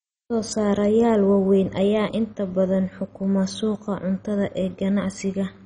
Soosaarayaal waaweyn ayaa inta badan xukuma suuqa cuntada ee ganacsiga.